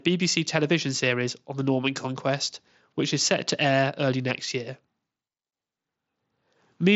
BBC television series on the Norman Conquest, which is set to air early next year.